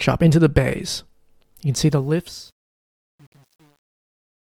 into the bays. You can see the lifts. You can see a lot of